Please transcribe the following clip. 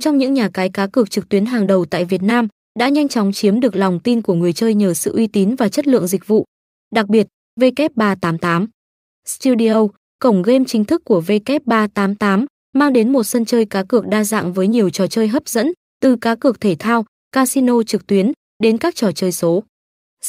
trong những nhà cái cá cược trực tuyến hàng đầu tại Việt Nam, đã nhanh chóng chiếm được lòng tin của người chơi nhờ sự uy tín và chất lượng dịch vụ. Đặc biệt, W388 Studio, cổng game chính thức của W388, mang đến một sân chơi cá cược đa dạng với nhiều trò chơi hấp dẫn, từ cá cược thể thao, casino trực tuyến đến các trò chơi số.